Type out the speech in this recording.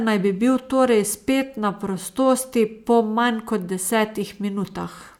naj bi bil torej spet na prostosti po manj kot desetih minutah.